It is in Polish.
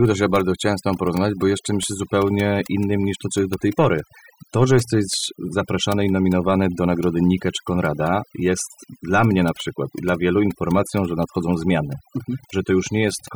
też ja bardzo chciałem z Tobą porozmawiać, bo jest czymś zupełnie innym niż to, co jest do tej pory. To, że jesteś zapraszany i nominowany do nagrody Nike czy Konrada, jest dla mnie na przykład i dla wielu informacją, że nadchodzą zmiany. Mhm. Że to już nie jest